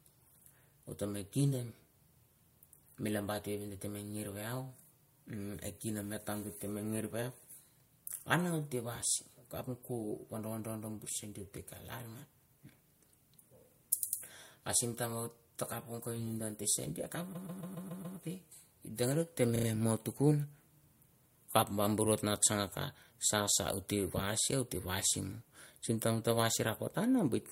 hitoh meh kin deh meh leng wai teh reh weh yau, h'm. m, eh kin neh meh yam neh nerr weh. Ah tahwas kaph coh woh doh, doh. doh buh she tah kalai. Ah sim time wohot tah kaph woko hinteh teh seh ah kaph ahteh, dangereh mohtu chun, kaph noh bombuh reh tsang cha sha sha hoteh wai she hou teh wonsim, sim time waisha rakoto tehreh buh